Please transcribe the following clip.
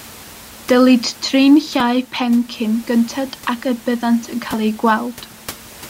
Dylid trin llau pen cyn gynted ag y byddant yn cael eu gweld.